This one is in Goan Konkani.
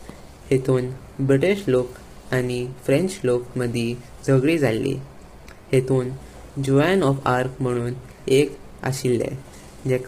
हितून ब्रिटिश लोकान आनी फ्रेंच लोकान मदी झगडी जाली। हितून जोआन ऑफ आर्क म्हणून एक अशिले जेका